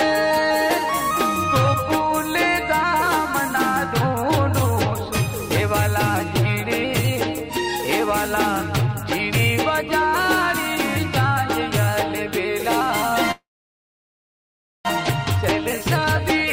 ગોકુલ ગામના ઢૂંઢું એવાલા ઘીરે એવાલા